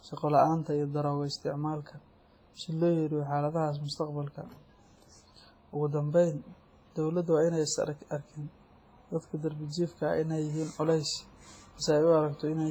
shaqo la’aanta iyo daroogo isticmaalka, si loo yareeyo xaaladahaas mustaqbalka. Ugu dambayn, dowladda waa in aysan arkin dadka darbi jiifka ah inay yihiin culays, balse ay u aragto inay